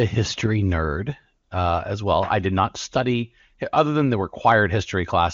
history nerd uh, as well. I did not study, other than the required history